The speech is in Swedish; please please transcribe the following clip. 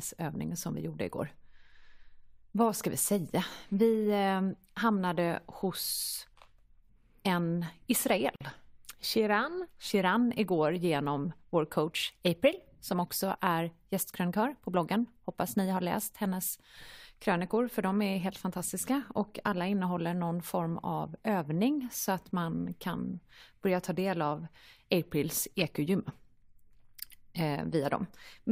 andningsövning som vi gjorde igår. Vad ska vi säga? Vi eh, hamnade hos en Israel. Shiran. Shiran igår genom vår coach April, som också är gästkrönikör på bloggen. Hoppas ni har läst hennes krönikor för de är helt fantastiska och alla innehåller någon form av övning så att man kan börja ta del av Aprils EQ-gym eh, via dem.